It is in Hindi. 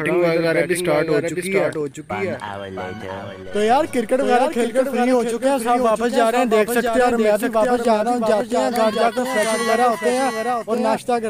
खड़ा हूँ इधर बैटिंग वगैरह भी स्टार्ट हो चुकी है One hour later. तो यार क्रिकेट वगैरह खेलकर फ्री हो चुके हैं सब वापस जा रहे हैं देख सकते हैं और मैं भी वापस जा रहा हूँ जाते हैं घर जाकर फ्रेश वगैरह होते हैं